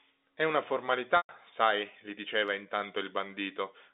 È una formalità, sai, gli diceva intanto il bandito,